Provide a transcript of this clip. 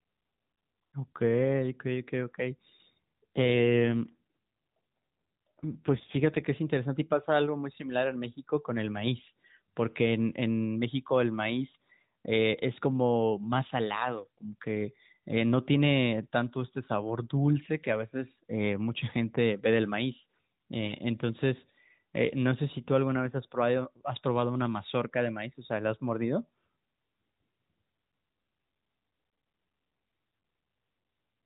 Ok, ok, ok, ok. Em, Mm, Pues fíjate que es interesante y pasa algo muy similar en México con el maíz, porque en, en México el maíz eh, es como más salado, como que eh, no tiene tanto este sabor dulce que a veces eh, mucha gente ve del maíz. Eh, entonces, eh, no sé si tú alguna vez has probado, has probado una mazorca de maíz, o sea, ¿la has mordido?